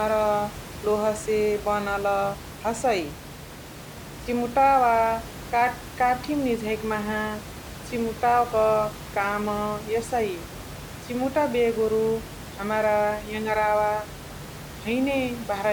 लोहसे बनल हसइ । चिमुटा का काठिमा निझकी माहा चिमुटावक काम एसइ । चिमुटा बेगुरु हमरा एङरावा हैने बहरा